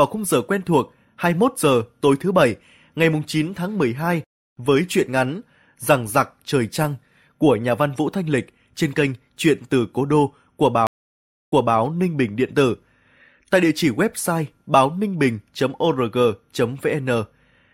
vào khung giờ quen thuộc 21 giờ tối thứ bảy ngày 9 tháng 12 với truyện ngắn Rằng giặc trời trăng của nhà văn Vũ Thanh Lịch trên kênh Chuyện từ Cố Đô của báo Ninh Bình Điện tử. Tại địa chỉ website báo ninh bình.org.vn